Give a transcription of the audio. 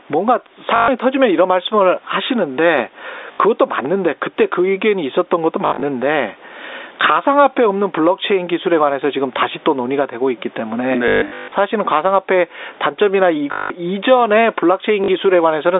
뭔가 사건이 터지면 이런 말씀을 하시는데 그것도 맞는데 그때 그 의견이 있었던 것도 맞는데 가상화폐 없는 블록체인 기술에 관해서 지금 다시 또 논의가 되고 있기 때문에 네. 사실은 가상화폐 단점이나 이거 이전에 블록체인 기술에 관해서는